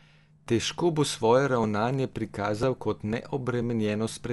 Težko bo svoje ravnanje prikazal kot neobremenjeno s